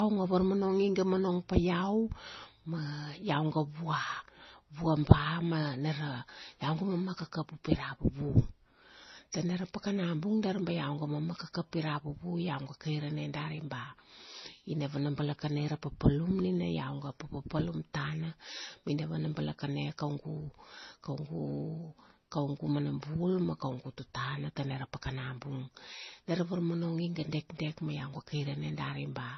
kaongo a varmonong iga monong pa iau, ma, iau ga vua. Vua ba ma nara, iau ga mama kakap upi ra vuvu. Tana ra pakana bung dari ba iau ga mama kakap pi ra vuvu iau ga kairene dari ba, ina vana balakane ra papalum nina iau ga papalum tana, ma ina vana balakane kaugu, kaugu, kaugu mana bul ma kaugu tutana tana ra pakana bung. Na ra varmonong iga dekdek ma iau ga kairene dari ba